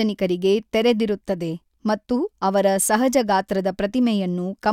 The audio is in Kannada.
ಸಾರ್ವಜನಿಕರಿಗೆ ತೆರೆದಿರುತ್ತದೆ ಮತ್ತು ಅವರ ಸಹಜಗಾತ್ರದ ಪ್ರತಿಮೆಯನ್ನು